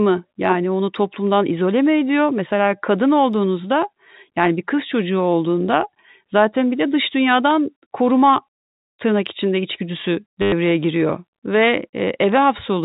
yani onu toplumdan izole mi ediyor? Mesela kadın olduğunuzda yani bir kız çocuğu olduğunda zaten bir de dış dünyadan koruma tırnak içinde içgüdüsü devreye giriyor ve e, eve hapsoluyor